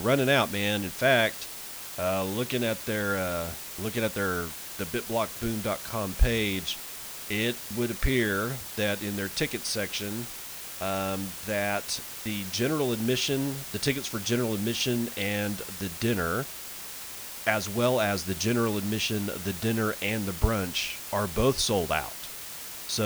running out, man. In fact, uh, looking at their uh, looking at their the bitblockboom.com page, it would appear that in their ticket section, um, that the general admission, the tickets for general admission and the dinner as well as the general admission, the dinner, and the brunch are both sold out. So